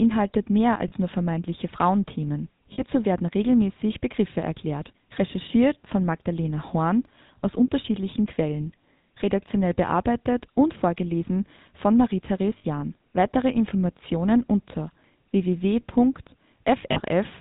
beinhaltet mehr als nur vermeintliche Frauenthemen. Hierzu werden regelmäßig Begriffe erklärt, recherchiert von Magdalena Horn aus unterschiedlichen Quellen, redaktionell bearbeitet und vorgelesen von Marie-Therese Jahn. Weitere Informationen unter www.frf.at.